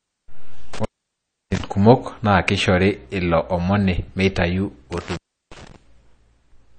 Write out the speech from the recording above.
kumok naa kishore ilo omoni meitayu